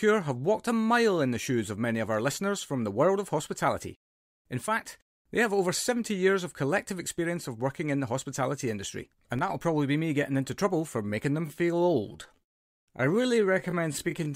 Procure have walked a mile in the shoes of many of our listeners from the world of hospitality. In fact, they have over 70 years of collective experience of working in the hospitality industry, and that'll probably be me getting into trouble for making them feel old. I really recommend speaking